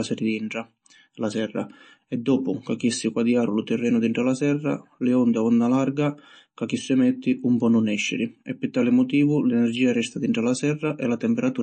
trasiri dintra la serra e doppu ca chissi quadiaru lu tirrenu dintra la serra, li ondi a onda larga ca chissu emetti 'un ponnu nesciri e pi tali motivu l’energia resta dintra la serra e la temperatura